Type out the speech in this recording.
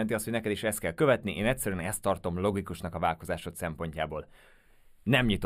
jelenti azt, hogy neked is ezt kell követni, én egyszerűen ezt tartom logikusnak a válkozásod szempontjából nem nyitok